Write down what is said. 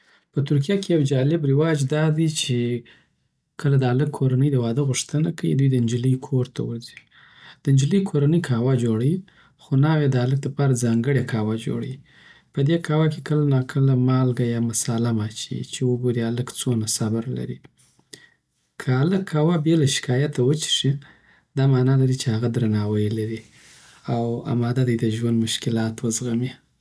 په ترکیه کی یوه جالب رواج دادی چی کله چې د هلک کورنۍ د واده غوښتنه کوي، دوی د نجلۍ کور ته ورځي. د نجلۍ کورنۍ قهوه جوړوي، خو ناوې د هلک لپاره ځانګړې قهوه جوړوي. په دې قهوه کې کله نا کله مالګه یا مساله هم اچوي، چې وګوري هلک څونه صبر لري. که هلک قهوه بی له شکایت وڅښي، دا مانا لري چې هغه درناوی لري او اماده دی د ژوند مشکلات وزغمي.